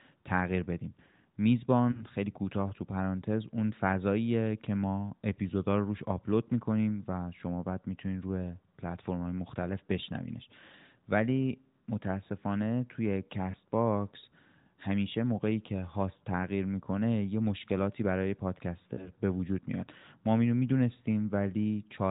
تغییر بدیم میزبان خیلی کوتاه تو پرانتز اون فضاییه که ما اپیزودا رو روش آپلود میکنیم و شما بعد میتونین روی پلتفرم مختلف بشنوینش ولی متاسفانه توی کست باکس همیشه موقعی که هاست تغییر میکنه یه مشکلاتی برای پادکستر به وجود میاد ما اینو میدونستیم ولی چاره